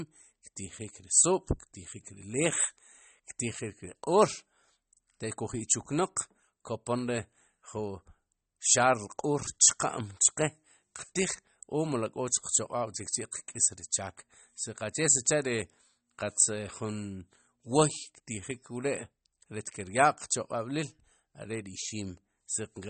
ktijik ri sub' ktijik ri leej ktijik ri q'oor te koje'chuknaq kopnik re jun xaar q'oor chqam chqe o mele k'o qchaq'ab'chikchi' qk'is ri chaak, si qache sicha'ri qatz jun wooy ktijik wre' rech ki ryaa qchoq'ab'liil are ri ixiim si